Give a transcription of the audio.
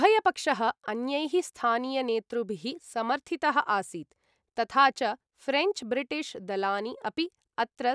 उभयपक्षः अन्यैः स्थानीयनेतृभिः समर्थितः आसीत्, तथा च फ्रेञ्च् ब्रिटिश् दलानि अपि अत्र